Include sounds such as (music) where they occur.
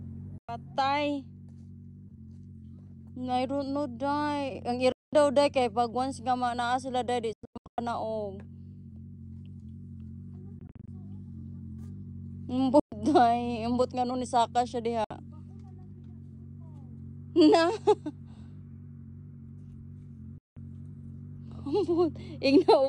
Mm-hmm. I don't know, day. Ang iring daw, day, kay pag once nga manaa sila, day, di sila makanaog. Imbot, day. Imbot nga nun ni Saka siya diha. Na. (laughs) Ambot. Igna